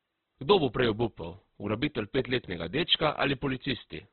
Kdo bo prej obupal, ugrabitelj petletnega dečka ali policisti?